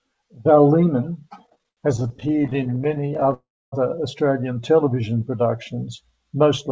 Val Lehman has appeared in many other Australian television productions, mostly